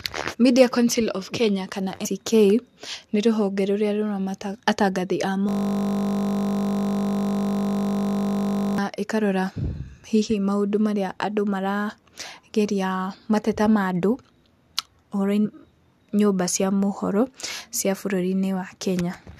Media Council of Kenya kana MCK, nĩ rũhonge rũrĩa rũramataga atangathi a ĩkarora hihi maũndũ marĩa andũ marageria mateta ma andũ ũhoro-inĩ nyũmba cia mohoro cia bũrũri-inĩ wa Kenya.